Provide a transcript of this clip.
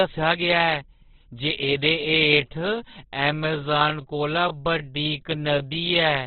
दस्सेआ गेआ ऐ जे एह्‌दे हेठ अमेज़ान कोला बड्डी इक नदी